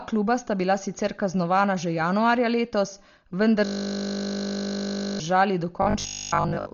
kluba sta bila sicer kaznovana že januarja letos, vendar zadržali do končne pravne